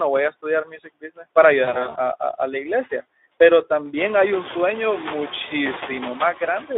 voy a estudiar Music Business para ayudar a, la iglesia, pero también hay un sueño muchísimo más grande